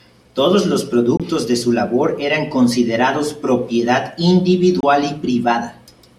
Todos los productos de su labor eran considerados propiedad individual y privada.